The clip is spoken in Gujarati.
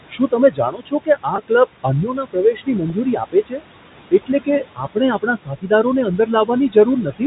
શું તમે જાણો છો કે આ ક્લબ અન્યોના પ્રવેશની મંજૂરી આપે છે? એટલે કે આપણે આપણા સાથીદારોને અંદર લાવવાની જરૂર નથી!